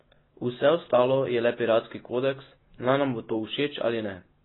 Vse ostalo je le piratski kodeks, naj nam bo to všeč ali ne.